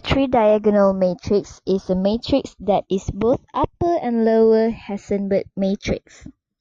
tridiagonal matrix is a matrix that is both upper and lower Hessenberg matrix.